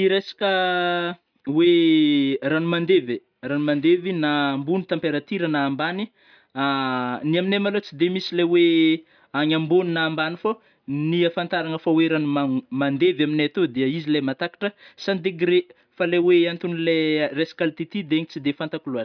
resaka oe rano mandevy, rano mandevy na ambony température na ambany, ny aminay malô tsy de misy ilay oe agny ambony na ambany fô, ny ahafantaragna fa oe rano man mandevy aminay atô dia izy lai mahatakatra cent dégré, fa lai oe antony lai resaka altitude igny tsy de fantako